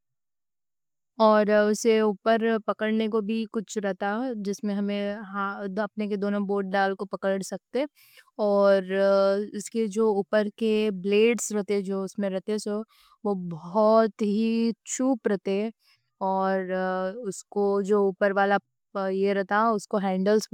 اور اوپر پکڑنے کو بھی کچھ رہتا، جس میں ہم اپنے دونوں بوٹ ڈال کو پکڑ سکتے۔ اس کے اوپر کے بلیڈز رہتے، وہ بہت ہی شارپ رہتے۔ جو اوپر والا رہتا، اس کو ہینڈلز